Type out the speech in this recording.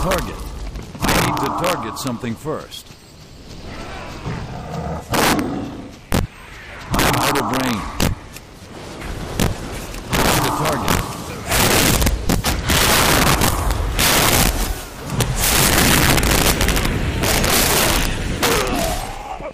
target. I need to target something first. I'm out of range. I need a target.